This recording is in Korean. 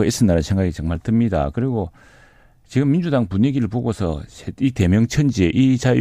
있었나라는 생각이 정말 듭니다. 그리고 지금 민주당 분위기를 보고서 이대명천지의이